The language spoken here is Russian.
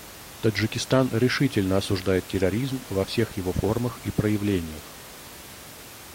Таджикистан решительно осуждает терроризм во всех его формах и проявлениях.